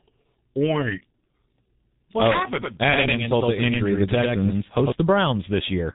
Wait. What oh, happened? Adding insult to injury, the Texans host the Browns this year.